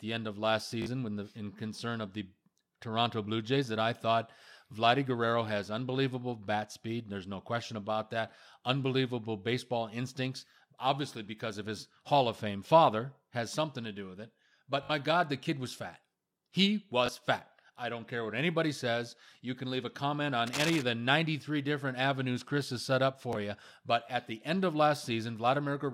the end of last season when the, in concern of the Toronto Blue Jays that I thought Vladdy Guerrero has unbelievable bat speed. There's no question about that. Unbelievable baseball instincts, obviously because of his Hall of Fame father, has something to do with it. But my God, the kid was fat. He was fat. I don't care what anybody says. You can leave a comment on any of the 93 different avenues Chris has set up for you. But at the end of last season, Vladimir